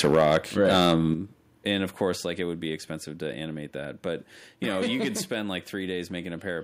of rock right. um, and of course like it would be expensive to animate that but you know you could spend like three days making a pair of